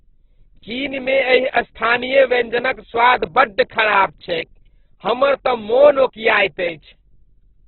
चीनमे एहि स्थानीय व्यंजनक स्वाद बड्ड खराब छैक, हमर तऽ मन ओकियाइत अछि।